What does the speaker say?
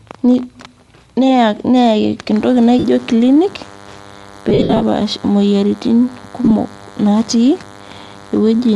neyaki entoki naijo klinik, pitapaash imoyiaritin kumok natii ewueji